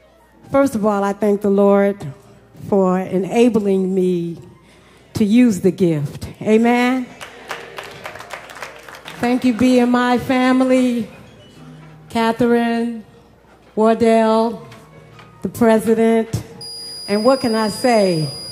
First of all, I thank the Lord for enabling me to use the gift. Amen. Thank you, BMI family. Catherine, Wardell, the president, and what can I say?